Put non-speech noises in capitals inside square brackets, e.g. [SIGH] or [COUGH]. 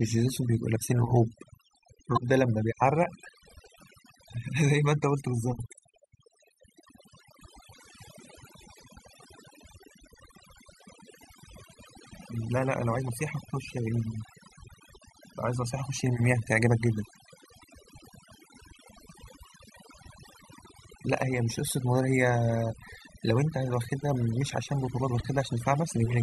الجيزوسو بيبقوا لابسين روب الروب ده لما بيعرق [LAUGHS] زي ما انت قلت بالظبط لا لا لو عايز نصيحة خش ام ام اي لو عايز نصيحة خش ام ام اي هتعجبك جدا لا هي مش قصة مدرب هي لو انت واخدها مش عشان بطولات واخدها عشان دفاع نفسي جميلة